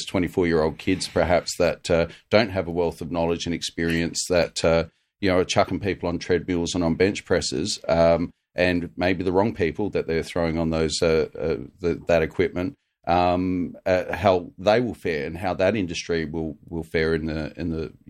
24 year old kids, perhaps, that uh, don't have a wealth of knowledge and experience that, uh, you know, are chucking people on treadmills and on bench presses, um, and maybe the wrong people that they're throwing on those uh, uh, the, that equipment. Um, uh, how they will fare and how that industry will will fare in the in the